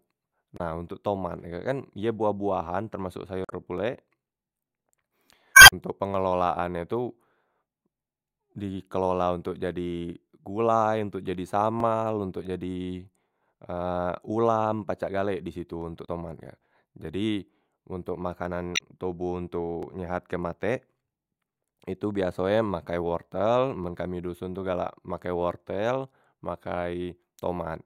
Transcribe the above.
nah ontok tomat e kak kan ye boah- boahan temasok sayor- pulek ontok pengelolaan e tu dikelola ontok jadi gulai, ntok jadi samal, ntok jadi ulam, pacak galek disitu ontok tomat kak, jadi ontok makanan toboh ontok nyehatke matek itu biaso e makai wortel men kami doson tu galak makei wortel, makai tomat.